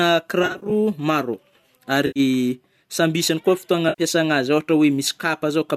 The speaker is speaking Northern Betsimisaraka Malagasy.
kiraro maro ary samby isany koa fotoagna ampiasagnazy ôhatra oe misy kapa zao,